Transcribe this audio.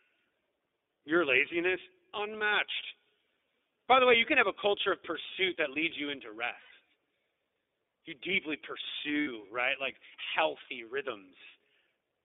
Your laziness, unmatched. By the way, you can have a culture of pursuit that leads you into rest. You deeply pursue, right? Like healthy rhythms.